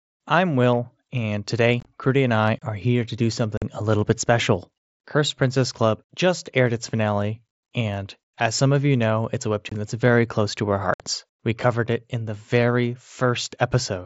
I'm Will, and today, Crudy and I are here to do something a little bit special. Cursed Princess Club just aired its finale, and as some of you know, it's a webtoon that's very close to our hearts. We covered it in the very first episode